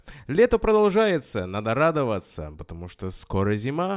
Лето продолжается, надо радоваться, потому что скоро зима,